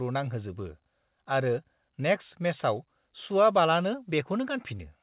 नांहोजोबो आरो नेक्स्ट मेचआव सुवाबालानो बेखौनो गानफिनो।